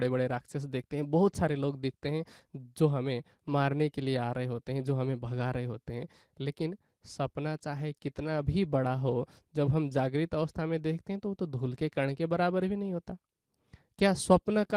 बड़े राक्षस देखते हैं बहुत सारे लोग देखते हैं जो हमें मारने के लिए आ रहे होते हैं जो हमें भगा रहे होते हैं लेकिन सपना चाहे कितना भी बड़ा हो जब हम जागृत अवस्था में देखते हैं तो वो तो धूल के कण के बराबर भी नहीं होता क्या स्वप्न का